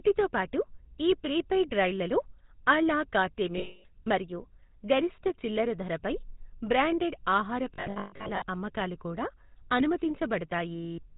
వీటితో పాటు ఈ ప్రీపెయిడ్ రైళ్లలో అ లా కార్టే మరియు గరిష్ఠ చిల్లర ధరపై బ్రాండెడ్ ఆహార పదార్థాల అమ్మకాలు కూడా అనుమతించబడతాయి.